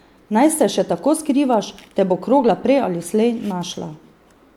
Naj se še tako skrivaš, te bo krogla prej ali slej našla.